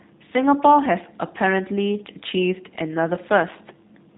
Singapore has apparently achieved another first